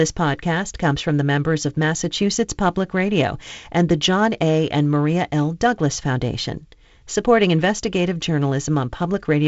this podcast comes from the members of Massachusetts Public Radio and the John A. and Maria L. Douglas Foundation, supporting investigative journalism on public radio